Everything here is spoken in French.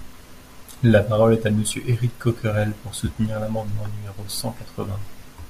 La parole est à Monsieur Éric Coquerel, pour soutenir l’amendement numéro cent quatre-vingts.